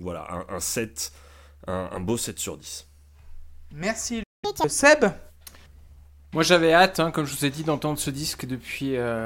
voilà, un, un un, beau 7 sur 10. Merci Luc. Seb moi j'avais hâte, hein, comme je vous ai dit, d'entendre ce disque depuis euh,